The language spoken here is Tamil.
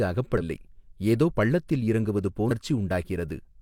அகப்படவில்லை ஏதோ பள்ளத்தில் இறங்குவது போன்ற உணர்ச்சி உண்டாகிறது.